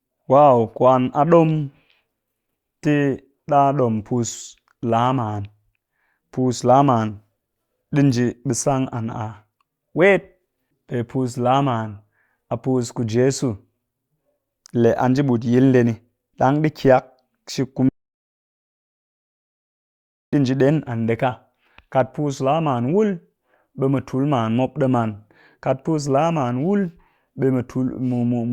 Waw! Kwan a ɗom ti ɗa ɗom puus laa man, puus laa man ɗi nji ɓe sang an a wet pe puus laa man a puus ku jeso lee a nji ɗi ɗigin yil ndee ni ɗang di kyak shi kume, ɗi nji ɗen an ɗika, kat puus laa man wul ɓe mɨ tul man mop ɗi maan, kat puus laa man wul be mu tul mu